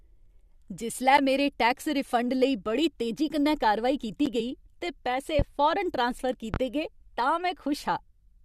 जिसलै मेरे tax refund लेई बड़ी तेजी कन्नै कारवाई कीती गेई ते पैसे फौरन ट्रांसफर कीते गे तां में खुश हा।